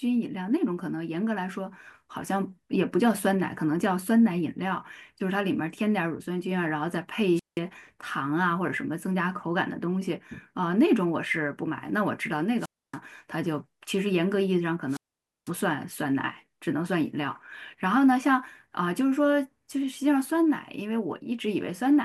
菌饮料，那种可能严格来说好像也不叫酸奶，可能叫酸奶饮料，就是它里面添点儿乳酸菌啊，然后再配一些糖啊或者什么增加口感的东西啊、那种我是不买。那我知道那它就其实严格意义上可算酸奶，只能算饮料。然后呢，像啊、就是说。就是实际上酸奶，因为我一直以为酸奶